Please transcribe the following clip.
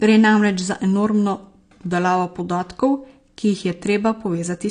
Gre namreč za enormno obdelavo podatkov, ki jih je treba povezati